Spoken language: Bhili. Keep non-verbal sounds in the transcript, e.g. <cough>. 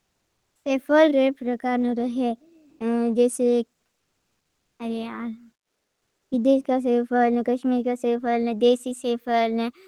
सेफल रहे प्रकारन रहे जैसे <hesitation> इजिप्त का सेफल कश्मील का सेफल। देशी सेफल,